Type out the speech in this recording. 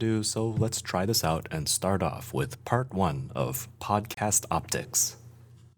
do, so let's try this out and start off with part one of Podcast Optics.